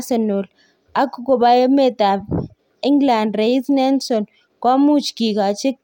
Arsenal, ak kobo emet ab England Reiss Nelson komuch kikachi